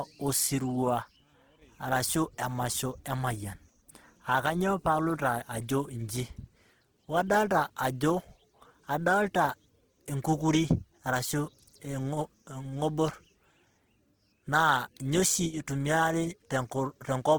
osirua. arashu emasho emayian.aa kainyioo pee aloito aj iji, adoolta enkukuri arashu egobor. naa ninye oshi itumiari tenkop